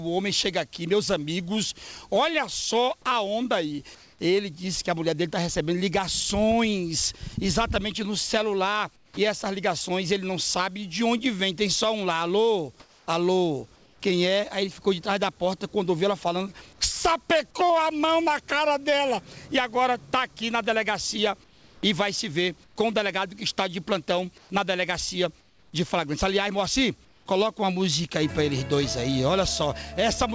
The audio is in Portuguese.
homem chega aqui, meus amigos. Olha só a onda aí. Ele disse que a mulher dele está recebendo ligações exatamente no celular. E essas ligações ele não sabe de onde vem. Tem só um lá, alô, alô quem é. Aí ele ficou de trás da porta quando ouviu ela falando, sapecou a mão na cara dela. E agora está aqui na delegacia e vai se ver com o delegado que está de plantão na delegacia de flagrantes. Aliás, Moacir, coloca uma música aí para eles dois aí, olha só. Essa